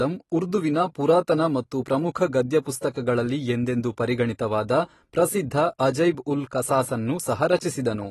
ಆಲಮ್ ಉರ್ದುವಿನ ಪುರಾತನ ಮತ್ತು ಪ್ರಮುಖ ಗದ್ಯ ಪುಸ್ತಕಗಳಲ್ಲಿ ಎಂದೆಂದು ಪರಿಗಣಿತವಾದ ಪ್ರಸಿದ್ಧ ಅಜೈಬ್ ಉಲ್ ಕಸಾಸನ್ನು ಸಹ ರಚಿಸಿದನು.